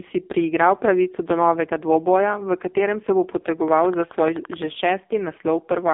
si priigral pravico do novega dvoboja, v katerem se bo potegoval za svoj že šesti naslov